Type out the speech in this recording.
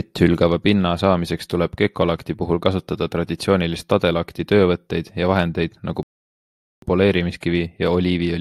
Vetthülgava pinna saamiseks tuleb gekolakti puhul kasutada traditsioonilisi tadelakti töövõtteid ja -vahendeid nagu poleerimiskivi ja